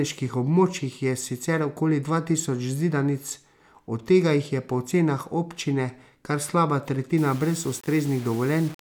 območjih je sicer okoli dva tisoč zidanic, od tega jih je po ocenah občine kar slaba tretjina brez ustreznih dovoljenj